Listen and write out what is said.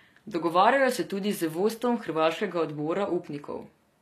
Dogovarjajo se tudi z vodstvom hrvaškega odbora upnikov.